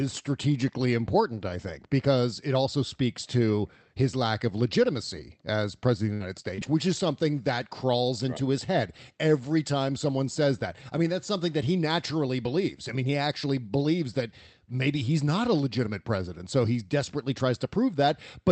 strategically important, I think, because it also speaks to his lack of legitimacy as president of the United States, which is something that crawls into right. his head every time someone says that. I mean, that's something that he naturally believes. I mean, he actually believes that maybe he's not a legitimate president. So he desperately tries to prove that, but